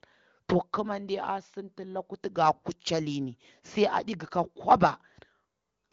to kimande a sitilaku ti ga wuti kucheli ni sai aɗingi ka kwaba